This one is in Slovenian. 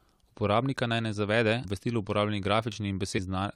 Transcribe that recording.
Uporabnika naj ne zavede, obvestilu uporabljeni grafični in besedni znaki